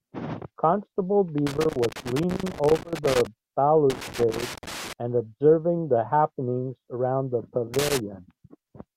Constable Beaver was leaning over the balustrade and observing the happenings around the pavilion.